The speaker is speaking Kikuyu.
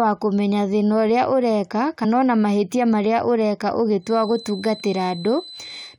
wa kũmenya thĩĩna ũrĩa ũreka, kana ona mahĩtia marĩa ũreka ũgitua gũtungatĩra andũ,